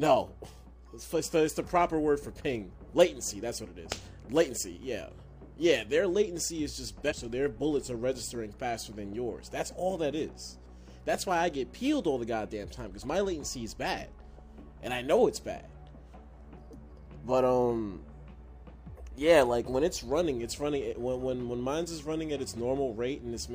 no, it's, it's the, it's the proper word for ping. Latency, that's what it is. Latency, yeah. Yeah, their latency is just so their bullets are registering faster than yours. That's all that is. That's why I get peeled all the goddamn time, because my latency is bad. And I know it's bad. But, um... Yeah, like, when it's running, it's running... When, when, when mine's is running at its normal rate and it's